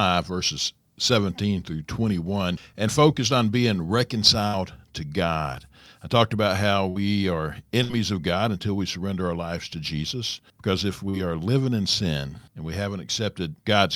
5 verses 17 through 21 and focused on being reconciled to God. I talked about how we are enemies of God until we surrender our lives to Jesus, because if we are living in sin and we haven't accepted God's